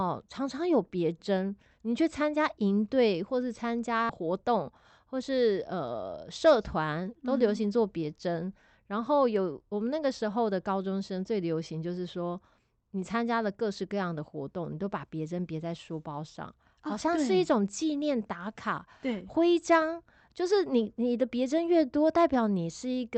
哈，常常有别针，你去参加营队或是参加活动，或是呃社团都流行做别针。然后有我们那个时候的高中生最流行就是说。你参加了各式各样的活动，你都把别针别在书包上，好像是一种纪念打卡。对徽章，就是你你的别针越多，代表你是一